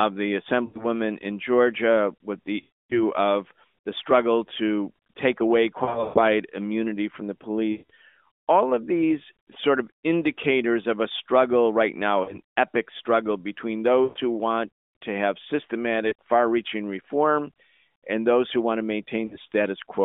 of the assemblywoman in Georgia with the of the struggle to take away qualified immunity from the police. All of these sort of indicators of a struggle right now, epic struggle between those who want to have systematic, far reaching reform and those who want to maintain status quo.